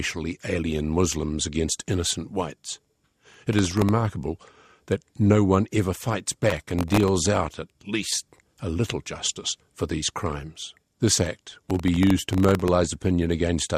racially alien Muslims against innocent whites. It is remarkable that no one ever fights back and deals out at least a little justice for these crimes. This act will be used to mobilise opinion against